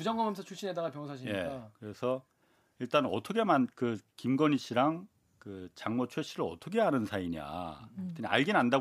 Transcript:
부장검사 출신에다가 변호사시니까. 예. 그래서 일단 어떻게만 그 김건희 씨랑 그 장모 최 씨를 어떻게 아는 사이냐. 음. 알긴 안다